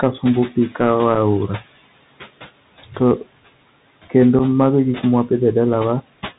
kasombo pi ka oae ahora, to kendo mago e gik ma wapitho e dalawa